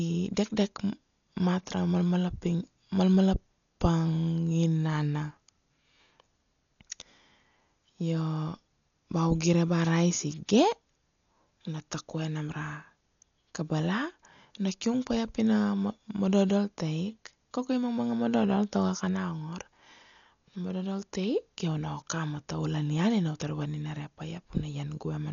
i dekdek mat ra malmalaping malmalapang ngi nana io ba u gire ba rice ge una takvue nam ra kabala una kiung pa ia pina ma madodol taik koko imana madodol togo kana ongor madodol taik io una oka ma toulia nian nina u tar vaninare pa ia puna ian gue ma